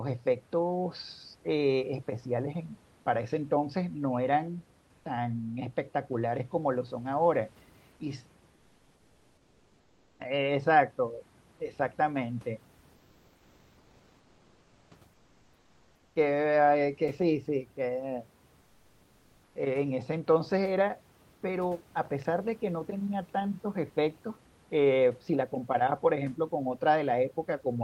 efectos eh, especiales en- para ese entonces no eran tan espectaculares como lo son ahora. Y, s- eh, exacto, exactamente. Que, eh, que sí, sí, que eh, en ese entonces era, pero a pesar de que no tenía tantos efectos, eh, si la comparabas, por ejemplo, con otra de la época, como